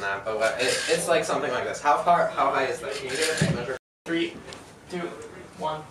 that, but what, it, it's like something like this. How far? How high is that? Can you do it? Measure. Three, two, one.